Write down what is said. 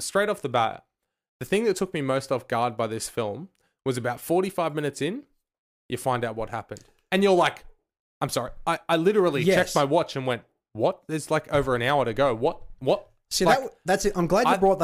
straight off the bat, the thing that took me most off guard by this film was about 45 minutes in, you find out what happened. And you're like, I'm sorry. I, I literally yes. checked my watch and went, what? There's like over an hour to go. What? What? See, like, that, that's it. I'm glad you I, brought that